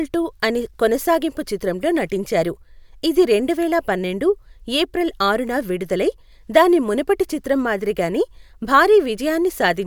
to అనే కొనసాగింపు చిత్రంలో నటించారు, ఇది రెండు వేల పన్నెండు ఏప్రిల్ ఆరున విడుదలై దాని మునుపటి చిత్రం మాదిరిగానే భారీ విజయాన్ని